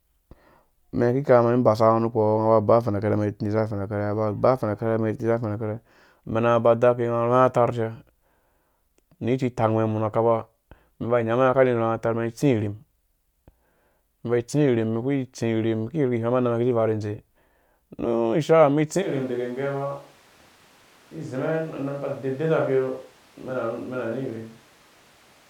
meŋ ki kama i basa nga nukpo nga ba ba efen akɛrɛ mɛn zi afɛn akɛrhɛ nga ba ba afɛn akerhɛ mɛn zi afɛn akerhe amɛnangã ba dake nga rɔi atarr cɛ ni titang mɛ mɔ nu kaba mɛn na iyamen nga kani rɔi atarr mɛn tsi irim mɛn ba itsi irim nuku tsi irim mɛn ki hweng mɛn anang mɛn ba tsi irim dege ngɛ faa izimɛn anang kade derherhake mɛn na wurhi irim